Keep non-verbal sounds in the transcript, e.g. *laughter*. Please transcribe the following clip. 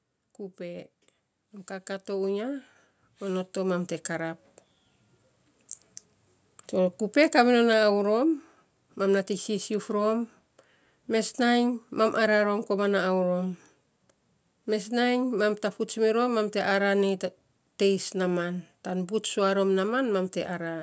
kupe, mam kakaa to uya, onot to mam te karap. *unintelligible* kupe kaa minon a aurom, mam nating sisiuf rom, mes nainy mam araa rom koman, na aurom, mes nainy mam, tafuts mirom mam te araa nei *hesitation* teis naaman, tan buts, sua rom naaman mam te araa.